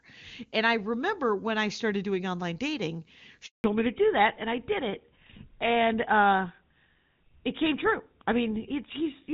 And I remember when I started doing online dating, she told me to do that, and I did it, and uh, it came true. I mean, it's he's you